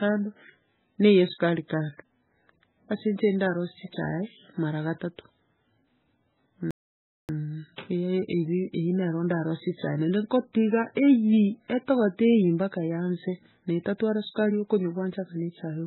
kando, na eye esukari kando. Ase inche ndarosie chichae, mara gatato, eyia ebi- eyio nero ndarosie echaye naenda ngotiga eyie, etogote eyie mpaka eanse. Netatwara esukari okonywa gwancha buna echae